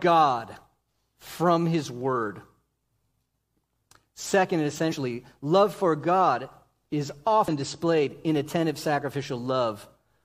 God from his word. Second, and essentially, love for God is often displayed in attentive sacrificial love